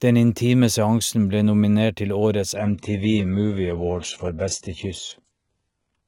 Den intime seansen ble nominert til årets MTV Movie Awards for beste kyss.